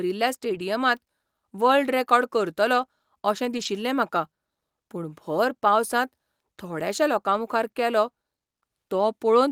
भरिल्ल्या स्टेडियमांत world record करतलो अशें दिशिल्लें म्हाका, पूण भर पावसांत थोड्याशा लोकांमुखार केलो तो पळोवन